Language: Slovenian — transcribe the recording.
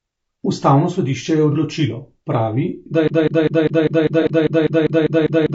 Ustavno sodišče je odločilo, pravi, da